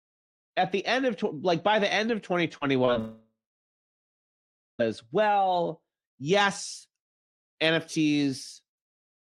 at the end of like by the end of 2021, was, well, yes, NFTs are,